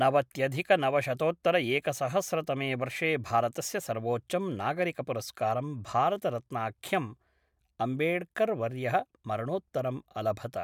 नवत्यधिकनवशतोत्तरएकसहस्रतमे वर्षे भारतस्य सर्वोच्चं नागरिकपुरस्कारं भारतरत्नाख्यम् अम्बेड्कर्वर्यः मरणोत्तरम् अलभत